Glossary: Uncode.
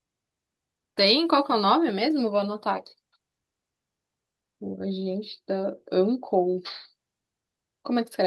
Tem? Qual que é o nome mesmo? Vou anotar aqui. O agente da Uncode. Como é que